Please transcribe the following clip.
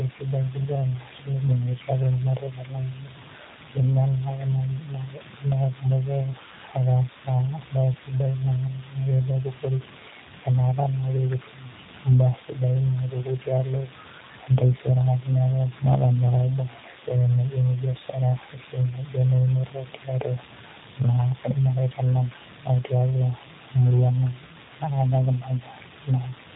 ninye naake natumoki ataasa ibaa sidain neeku matonyok aibung ilmareita lang aiko taa